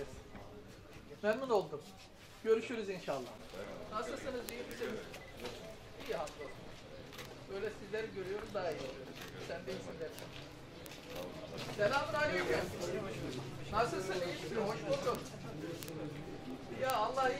versin. Memnun oldum. Görüşürüz inşallah. Nasılsınız? İyi misiniz? İyi hamdolsun. Böyle sizleri görüyoruz daha iyi oluyoruz. Sen değilsin dersin. Selamun aleyküm. Nasılsın? İyi misin? Hoş buldum. Ya Allah